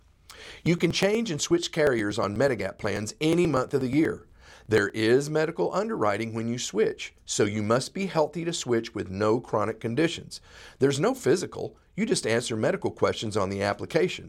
You can change and switch carriers on Medigap plans any month of the year. There is medical underwriting when you switch, so you must be healthy to switch with no chronic conditions. There's no physical, you just answer medical questions on the application.